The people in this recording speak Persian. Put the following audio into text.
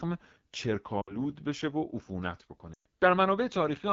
چرکالود بشه و عفونت بکنه در منابع تاریخی